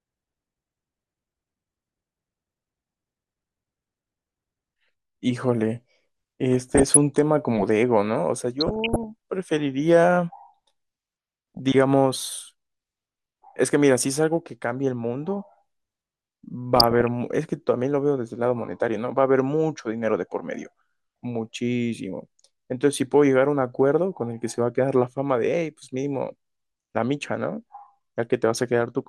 Híjole, este es un tema como de ego, ¿no? O sea, yo preferiría, digamos, es que mira, si es algo que cambia el mundo, va a haber, mu- es que también lo veo desde el lado monetario, ¿no? Va a haber mucho dinero de por medio, muchísimo. Entonces, si puedo llegar a un acuerdo con el que se va a quedar la fama de, hey, pues mínimo, la micha, ¿no? Ya que te vas a quedar tú